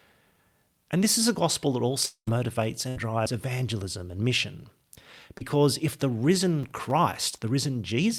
And this is a gospel that also motivates and drives evangelism and mission. Because if the risen Christ, the risen Jesus